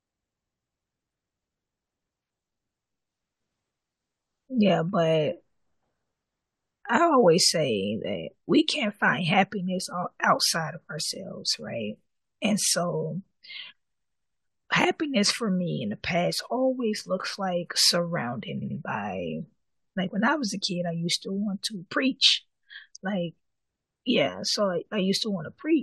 yeah, but I always say that we can't find happiness o- outside of ourselves, right? And so happiness for me in the past always looks like surrounded by like when I was a kid, I used to want to preach Like, yeah, so I, I used to want to preach.